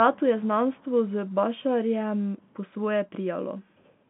je znanstvo z Bašarjem po svoje prijalo.